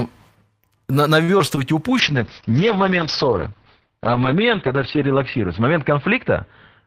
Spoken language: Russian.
mm-hmm. наверстывайте упущенное не в момент ссоры, а в момент, когда все релаксируются. В момент конфликта